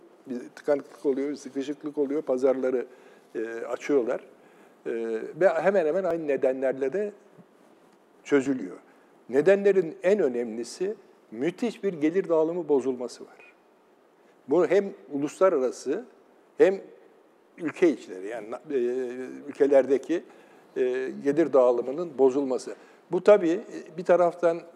Bir tıkanıklık oluyor, sıkışıklık oluyor, pazarları e, açıyorlar. Ee, ve hemen hemen aynı nedenlerle de çözülüyor. Nedenlerin en önemlisi müthiş bir gelir dağılımı bozulması var. Bu hem uluslararası hem ülke içleri yani e, ülkelerdeki e, gelir dağılımının bozulması. Bu tabii e, bir taraftan